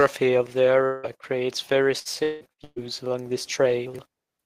of the area creates very scenic views along this trail.